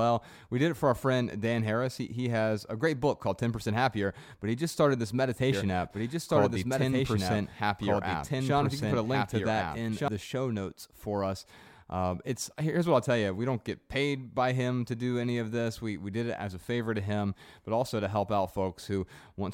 well. We did it for our friend Dan Harris. He, he has a great book called 10% Happier, but he just started this meditation app called the 10% Happier app. Sean, if you can put a link to that in the show notes for us, um, it's here's what I'll tell you: we don't get paid by him to do any of this. We we did it as a favor to him, but also to help out folks who want